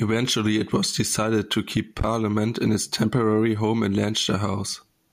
Eventually it was decided to keep parliament in its temporary home in Leinster House.